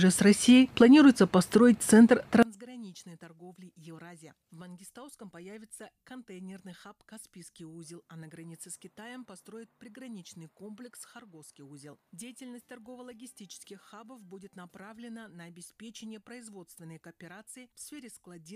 с Россией планируется построить Центр трансграничной торговли Евразия. В Мангистауском появится контейнерный хаб «Каспийский Курильский узел, а на границе с Китаем построят приграничный комплекс Харгосский узел. Деятельность торгово-логистических хабов будет направлена на обеспечение производственной кооперации в сфере складирования,